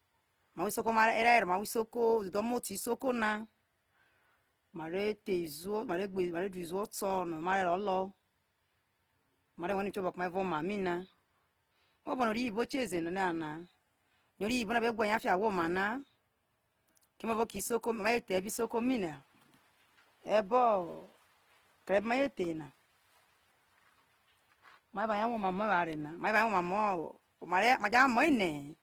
mai awi isoko no ore were ahwo isoko na mare the iziwo mare du iziwo oto no mare ro lo no mate rue no ifi oboho ko mai evao omamo na obo na ore iyibo kie ze obone mi na ore iyibo na be gwa eya fiho awho oma na keme oke obo isoko ma je the ebe obo isoko mi na ebo oke no who je the na ma jo eva ye rue oma mo oware na are jo era ye ruo oma mo ma je mai ne he